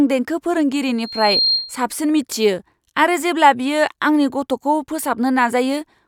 देंखो फोरोंगिरिनिफ्राय साबसिन मिथियो आरो जेब्ला बियो आंनि गथ'खौ फोसाबनो नाजायो